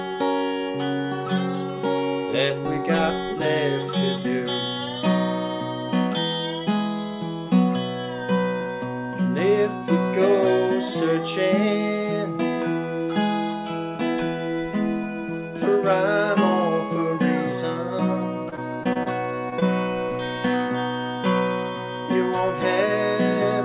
wishing for am all for reason. You won't have